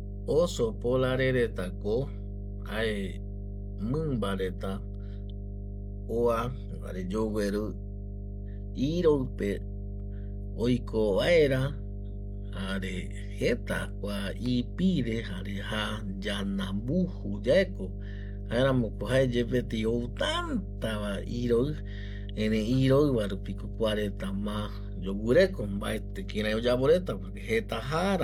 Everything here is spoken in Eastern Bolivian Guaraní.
Oso polar reta ko jae mimba reta ua jare yogueru iroi pe oiko vaera jare jeta kua ipire jare jaa yananbuju yeko jaeramoko jae yepetei ou tata va iroi erei iroi va rupi ko kua reta ma yogureko mbaeti kirai oyaporeta esa jeta jaa